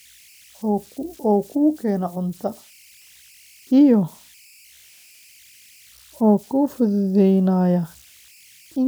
kuu keena cunto, iyo oo kuu fududeynaya